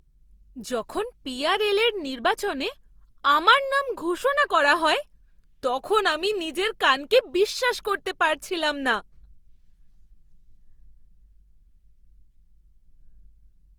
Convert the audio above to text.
যখন P R L এর নির্বাচনে আমার নাম ঘোষণা করা হয়, তখন আমি নিজের কানকে বিশ্বাস করতে পারছিলাম না!